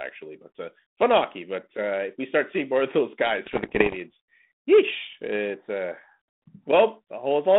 actually, but uh, fun hockey. But uh, if we start seeing more of those guys for the Canadiens, yeesh, it's uh, well, as long